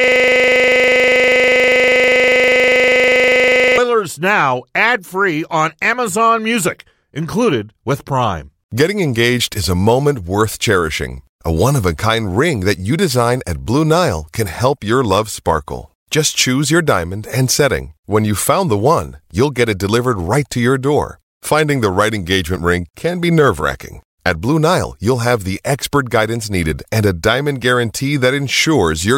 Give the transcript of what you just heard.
Hey, Oilers Now ad free on Amazon Music, included with Prime. Getting engaged is a moment worth cherishing. A one of a kind ring that you design at Blue Nile can help your love sparkle. Just choose your diamond and setting. When you've found the one, you'll get it delivered right to your door. Finding the right engagement ring can be nerve wracking. At Blue Nile, you'll have the expert guidance needed and a diamond guarantee that ensures you're